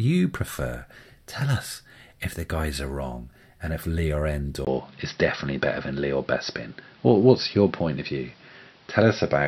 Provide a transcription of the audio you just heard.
you prefer. Tell us if the guys are wrong and if Leia Endor is definitely better than Leia Bespin? Well, what's your point of view? Tell us about